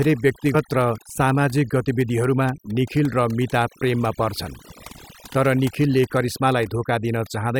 धेरै व्यक्तिगत र सामाजिक गतिविधिहरूमा, निखिल र मिता प्रेममा पर्छन्, तर निखिलले करिस्मालाई धोका दिन चाहँदैनन्